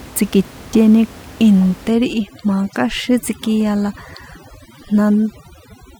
tsi̱kiṭeni ìntéri ijma̱ káxin tsikia la na